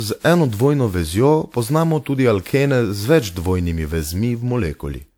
z eno dvojno vezjo poznamo tudi alkene z več dvojnimi vezmi v molekuli.